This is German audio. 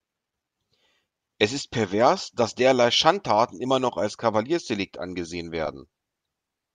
Es ist pervers, dass derlei Schandtaten immer noch als Kavaliersdelikt angesehen werden.